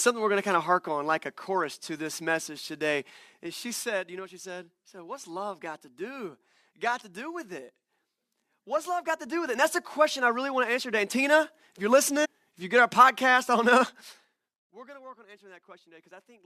something we're going to kind of hark on like a chorus to this message today. Is she said, you know what she said? She said, "What's love got to do? Got to do with it? What's love got to do with it?" And that's the question I really want to answer today. And Tina, if you're listening, if you get our podcast, I don't know. We're going to work on answering that question today because I think